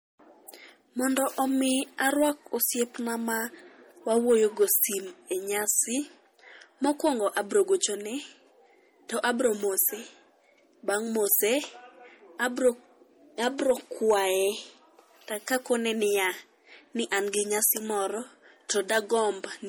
Mondo omi arwak osiepna ma wawuoyogo sim e nyasi, mokwongo abrogochone, to abro mose. Bang' mose, abro abrokwaye, to kakone niya, ni an gi nyasi moro to dagomb